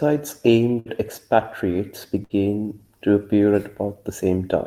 aimed at expatriates began to appear about the same time.